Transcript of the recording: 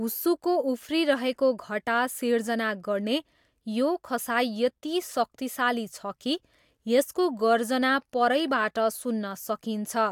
हुस्सुको उफ्रिरहेको घटा सिर्जना गर्ने यो खसाइ यति शक्तिशाली छ कि यसको गर्जना परैबाट सुन्न सकिन्छ।